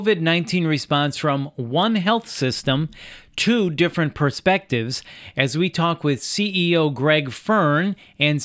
19 response from one health system, two different perspectives, as we talk with CEO Greg Feirn and